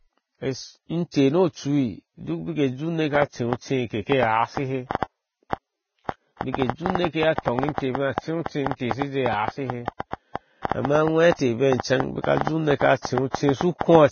inteh nu ochui duk ubaku ujee unuke a che uchee keke hashi ha baki jeeh uneke ye asha toŋte a che uchee teh shije hashihe ama ajwɛ́ eteh bene ichŋ abika iee unekee su ukho